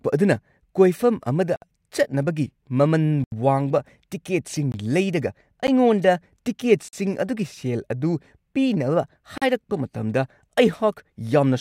ꯑꯗꯨꯅ ꯀꯣꯏꯐꯝ ꯑꯃꯗ ꯆꯠꯅꯕꯒꯤ ꯃꯃꯟ ꯋꯥꯡꯕ ꯇꯤꯀꯦꯠꯁꯤꯡ ꯂꯩꯔꯒ ꯑꯩꯉꯣꯟꯗ ꯇꯤꯀꯦꯠꯁꯤꯡ ꯑꯗꯨꯒꯤ ꯁꯦꯜ ꯑꯗꯨ ꯄꯤꯅꯕ ꯍꯥꯏꯔꯛꯄ ꯃꯇꯝꯗ ꯑꯩꯍꯥꯛ ꯌꯥꯝꯅ